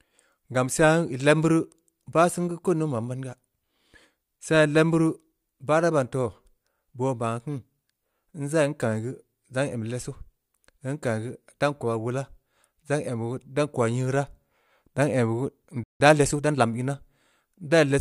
Gam sangha ii lebn beuri, bah sen geu ko in ning maa nban gaa. sangha ii lebn beuri, bah da ban toh. boo baan kin. nzai nkang ii geu, zah n’em lessu, nkang yi geu, dan kobaa wola. zan em, zan da ko’a nyeuraa, dan em ya geu, nda lessu dan lamma inaa. ndai lessu